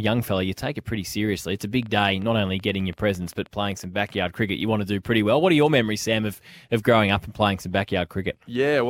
young fella, you take it pretty seriously. It's a big day, not only getting your presents, but playing some backyard cricket. You want to do pretty well. What are your memories, Sam, of, of growing up and playing some backyard cricket? Yeah,